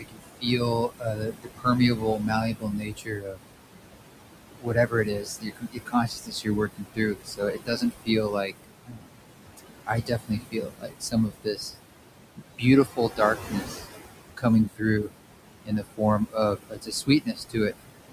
can feel uh, the permeable, malleable nature of whatever it is your, your consciousness you're working through. So it doesn't feel like um, I definitely feel like some of this beautiful darkness coming through in the form of it's uh, a sweetness to it.